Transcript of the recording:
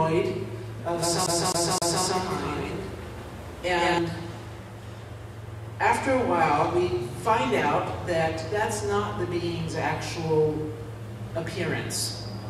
humanoid of some kind. And after a while, we find out that that's not the being's actual appearance.